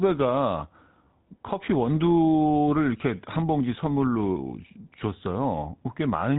후배가 커피 원두를 이렇게 한 봉지 선물로 줬어요. 꽤 많은